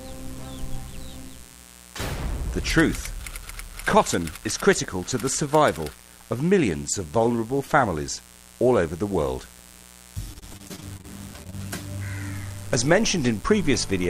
The truth. Cotton is critical to the survival of millions of vulnerable families all over the world. As mentioned in previous